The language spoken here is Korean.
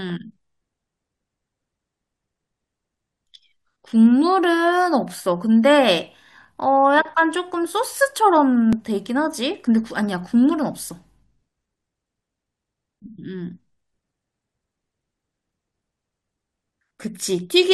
응. 국물은 없어. 근데, 어, 약간 조금 소스처럼 되긴 하지. 근데, 구, 아니야, 국물은 없어. 응. 그치, 튀긴